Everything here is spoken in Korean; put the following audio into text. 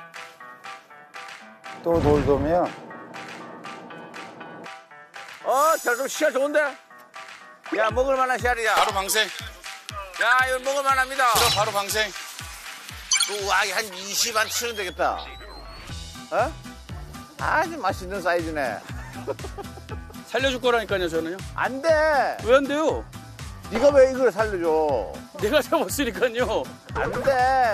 또 돌돔이야. 어, 돌돔 씨알 좋은데? 야, 먹을 만한 씨알이야. 바로 방생. 야, 이거 먹을 만합니다. 그럼 바로 방생. 또 와, 한 20안 치면 되겠다. 어? 아주 맛있는 사이즈네. 살려줄 거라니까요, 저는요. 안 돼. 왜 안 돼요? 네가 왜 이걸 살려줘? 내가 잡았으니까요. 안 돼.